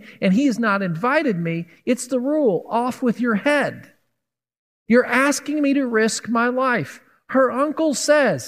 and he's not invited me, it's the rule off with your head. You're asking me to risk my life. Her uncle says,